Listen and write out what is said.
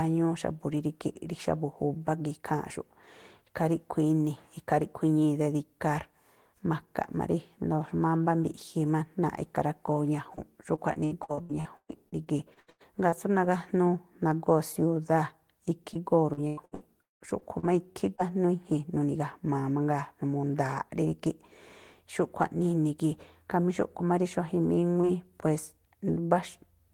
xa̱bu̱ rí rígíꞌ, rí xa̱bu̱ júbá gii̱ ikháa̱nꞌxu̱ꞌ. Ikhaa ríꞌkhui̱ ini̱. Ikhaa ríꞌkhui̱ iñii̱ dedikár. Makaꞌ má rí mámbá mbiꞌji má náa̱ꞌ e̱ka̱rákoo ñajunꞌ, xúꞌkhui̱ jaꞌnii igóo̱ ruñajuinꞌ rí gii̱ꞌ. Jngáa̱ tsú nagájnúú, nagóo̱ siudáa̱, ikhí igóo̱ ruñajuinꞌ. Xúꞌkhui̱ má ikhí igájnúú i̱ji̱n nuni̱gajma̱a̱ mangaa, numuu nda̱a̱ꞌ rí rígíꞌ. Xúꞌkhui̱ jaꞌnii ini̱ gii̱ꞌ. Khamí xúꞌkhui̱ má rí xuajin míŋuíí, pues mbá